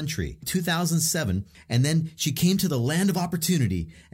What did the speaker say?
country, 2007. And then she came to the land of opportunity.